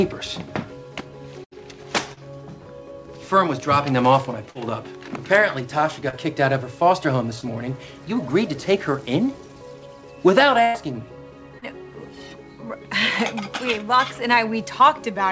papers, Fern was dropping them off when I pulled up. Apparently, Tasha got kicked out of her foster home this morning. You agreed to take her in? Without asking me. No. we, Lux and I, we talked about